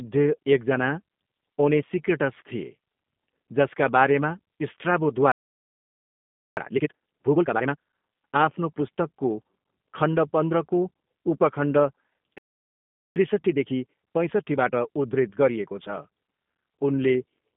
एकजना ओनेसिक्रिटस थिए, जसका बारेमा स्ट्राबोद्वारा लिखित भूगोलका बारेमा आफ्नो पुस्तकको खण्ड पन्ध्रको उपखण्ड त्रिसट्ठीदेखि पैँसट्ठीबाट उद्धृत गरिएको छ, उनले